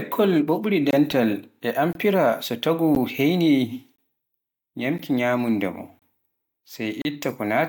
lekkon ɓuuɓri dental e amfira so taagu heyni nyaamki nyameteɗun, sai itta ko naati